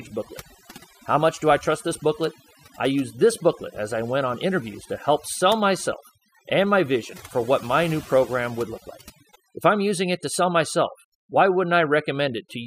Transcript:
booklet. How much do I trust this booklet? I used this booklet as I went on interviews to help sell myself and my vision for what my new program would look like. If I'm using it to sell myself, why wouldn't I recommend it to